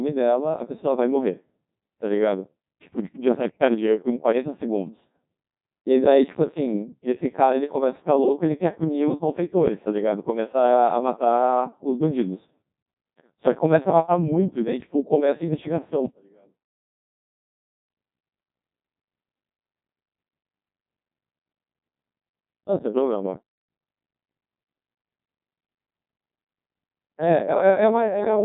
dela, a pessoa vai morrer. tá ligado? Tipo, de, de ataque cardíaco em 40 segundos. E daí, tipo assim, esse cara ele começa a ficar louco, ele quer punir os malfeitores, tá ligado? Começa a a matar os bandidos. Só que começa a matar muito, e daí, tipo, começa a investigação, tá ligado? não é problema. É, é, é, é uma- é um,